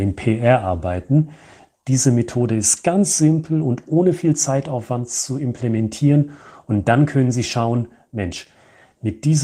im PR arbeiten. Diese Methode ist ganz simpel und ohne viel Zeitaufwand zu implementieren und dann können Sie schauen, Mensch, mit diesem